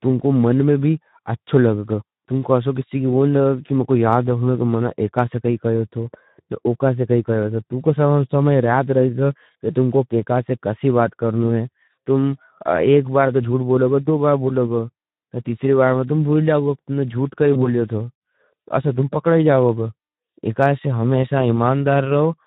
कुछ सज़्व थोगा। तुम को मननही में भी अच्छो लगगा, तुमको अशो किसि कि वोने लगगा। कि मैंको यार देखने था क एकासे कही कहियो थो। न उकासे कही कहियो थो तुमको समय रयात रहेगा। कि तुमको केकासे कसी बात करनू हज। तुम एक बार जूड बोलोगा दो बार बोलोगा न तीसरी बार में तुम भूली जाओगा। कि तुमने जूड कही बोलियो थो। तुम पकड़ा ही जाओगा एकासे हमेशा इमान दार रहो